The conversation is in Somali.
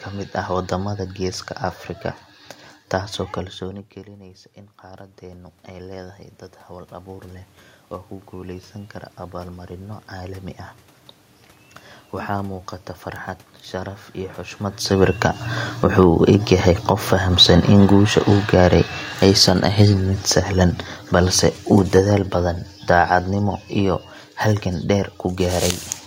ka mid ah waddamada Geeska Afrika, taasoo kalsooni gelinaysa in qaaradeennu ay leedahay dad hal-abuur leh oo ku guuleysan kara abaalmarinno caalami ah. Waxaa muuqata farxad, sharaf, iyo xushmad sawirka. Wuxuu u eg yahay qof fahamsan in guusha uu gaaray aysan ahayn mid sahlan, balse uu dadaal badan, daacadnimo, iyo halgan dheer ku gaaray.